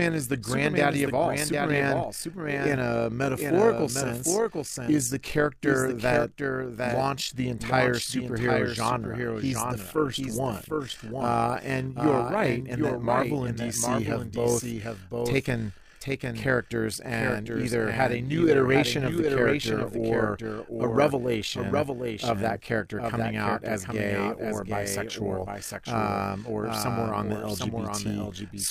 Superman is the granddaddy of all. Superman, in a metaphorical sense, is the character that launched the entire superhero genre. He's the first one. Uh, and you're right in that Marvel and DC have both taken characters and either had a new iteration of the character or a revelation of that character coming out as gay or bisexual um, or somewhere on the LGBT